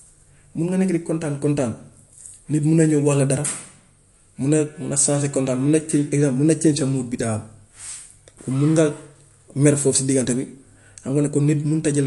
mun nga nekk di kontaan kontaan, nit mun na ñëw wax la dara mun na ma changer kontaan mun na change mun na change moob bi daal. mun nga mer foofu si diggante bi, xam nga ni comme nit munut a jël,